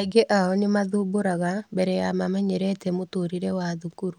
Aingĩ ao nĩ mathumbũraga mbere ya mamenyerete mũtũrĩre wa thukuru.